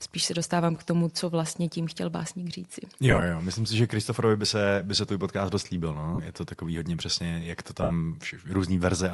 spíš se dostávám k tomu, co vlastně tím chtěl básník říci. Jo, jo, myslím si, že Kristoforovi by se, by se tvůj podcast dost líbil, no? je to takový hodně přesně, jak to tam, různé verze a